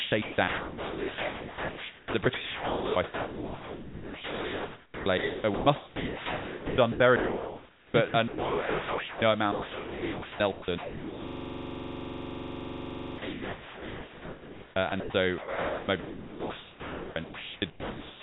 chase down some of the escaping French. But the British commander, Vice Admiral Hotham, who we mentioned earlier, proclaimed, Oh, we must be contented. We have done very well. But unfortunately, and unfortunately, no amount of appeals from Nelson, who was on another continue the action and yeah. press it down. Yeah. Mm. Uh, and so uh, the was lost, and the French did manage to slip